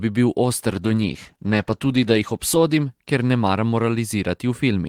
bi bil oster do njih, ne pa tudi, da jih obsodim, ker ne maram moralizirati v filmih.